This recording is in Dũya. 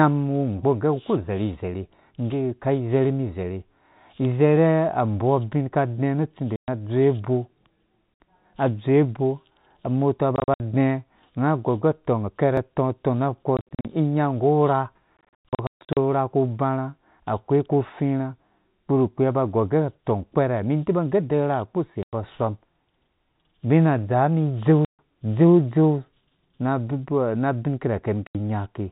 umum iwu ungbong age ngɔ uku uzirhi izerhe ingge ki umum izerhu mum izerhe izerhe ambou abin aka adɛɛ nu utsindi adzowe bok adzowe bok amotoa aba aba adɛɛ unga agor agɛ tɔng akɛrɛatong na akɔɔ atsi inya nggu ura umbɔ aka atsu ura uku ubar ha akoi ukpu ufirha ukpurkpi unga ada agɔr ugɛ utɔng ukpɛre umum indeba nggɛ ura ukpuuse umbɔ asɔm ubina adzaa umum idzɛu idzɛi idzɛu na abunuwa na abin akirake umum iki inyã ake